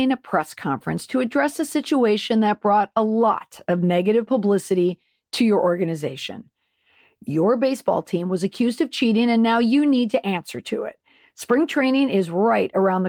a press conference to address a situation that brought a lot of negative publicity to your organization. Your baseball team was accused of cheating, and now you need to answer to it. Spring training is right around the